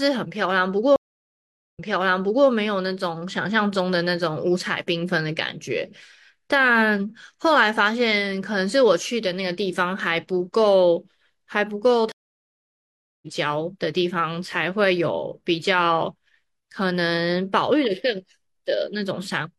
是很漂亮，不过没有那种想象中的那种五彩缤纷的感觉。但后来发现，可能是我去的那个地方还不够，还不够。他郊的地方才会有比较可能保育的更好的那种山，